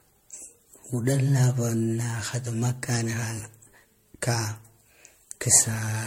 uɗan lavan ndaha da makka ka kasse